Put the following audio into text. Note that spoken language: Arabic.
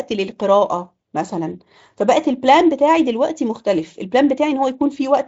للقراءة مثلا فبقت البلان بتاعي دلوقتي مختلف البلان بتاعي إن هو يكون في وقت